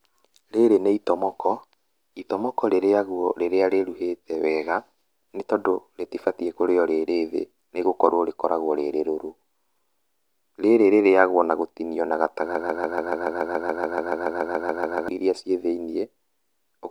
Rĩrĩ nĩ itomoko ,itomoka rĩrĩagwo rĩrĩa rĩruhĩte wega nĩ tondũ rĩtĩbatie kũrĩo rĩ rĩthĩ nĩ gũkorwo rĩkoragwo rĩrĩrũrũ, rĩrĩ rĩrĩagwo na gũtinio gatagatĩ ĩrĩa ciĩ thĩinĩ